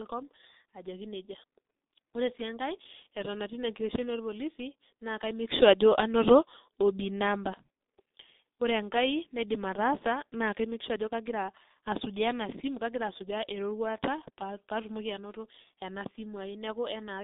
telcom ajoki neja. Ore sii enkae eton atii ina nkiresheni olpolisi naa kaimek shua ajo anoto [cs[OB number. Ore enkae naidim ataasa na kaimek shua ajo kagira asujaa ana esimu, kagira asujaa eroruata paatumoki anoto ena simui ai neaku naaake